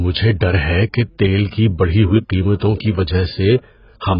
مجھے ڈر ہے کہ تیل کی بڑھی ہوئی قیمتوں کی وجہ سے